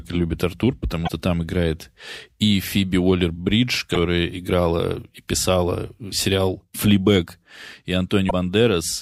любит Артур, потому что там играет и Фиби Уоллер-Бридж, которая играла и писала сериал «Флибэк», и Антонио Бандерас,